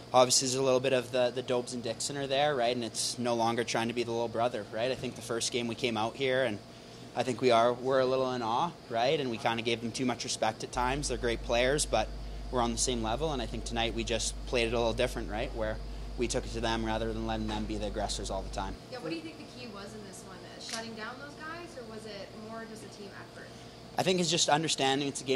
obviously, there's a little bit of the, the Dobes and Dickson are there, right? And it's no longer trying to be the little brother, right? I think the first game we came out here, and I think we are we're a little in awe, right? And we kind of gave them too much respect at times. They're great players, but we're on the same level. And I think tonight we just played it a little different, right? Where we took it to them rather than letting them be the aggressors all the time. Yeah, what do you think the key was in this one? Uh, shutting down those guys, or was it more just a team effort? I think it's just understanding it's a game